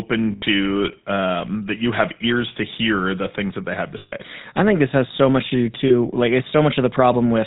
open to, um, that you have ears to hear the things that they have to I think this has so much to do too. Like it's so much of the problem with